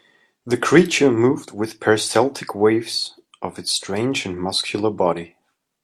The creature moved with peristaltic waves of its strange and muscular body.